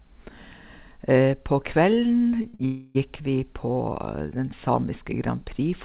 På kvelden gikk vi på den samiske Grand